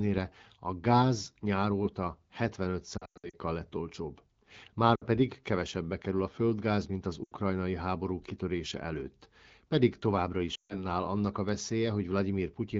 ellenére a gáz nyárolta 75%-kal lett olcsóbb. Mára pedig kevesebbe kerül a földgáz, mint az ukrajnai háború kitörése előtt. Pedig továbbra is fennáll annak a veszélye, hogy Vladimir Putyin